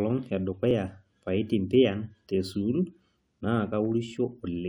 edukuya paitimbiyan tesuul naa kaurisho oleng'